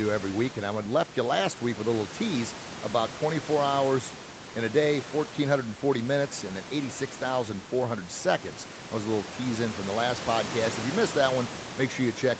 every week. And I left you last week with a little tease about 24 hours in a day, 1,440 minutes, and then 86,400 seconds. That was a little tease in from the last podcast. If you missed that one, make sure you check